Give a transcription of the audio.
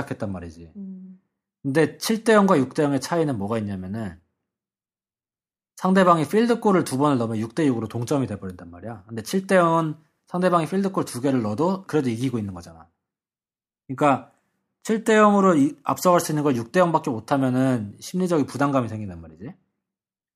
시작했단 말이지. 음. 근데 7대 0과 6대 0의 차이는 뭐가 있냐면은 상대방이 필드골을 두 번을 넣으면 6대 6으로 동점이 돼버린단 말이야. 근데 7대 0은 상대방이 필드골 두 개를 넣어도 그래도 이기고 있는 거잖아. 그러니까 7대 0으로 앞서갈 수 있는 걸 6대 0밖에 못하면은 심리적인 부담감이 생긴단 말이지.